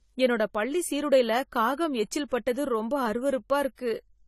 என்னோட பள்ளி சீருடைல காகம் எச்சில்பட்டது ரொம்ப அருவருப்பா இருக்கு